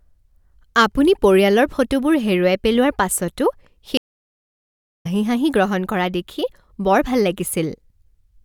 আপুনি পৰিয়ালৰ ফটোবোৰ হেৰুৱাই পেলোৱাৰ পাছতো সেই হাঁহি হাঁহি গ্ৰহণ কৰা দেখি বৰ ভাল লাগিছিল।